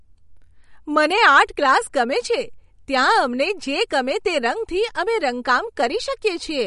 મને art class ગમે છે. ત્યાં અમને જે ગમે તે રંગથી અમે રંગકામ કરી શકીએ છીએ.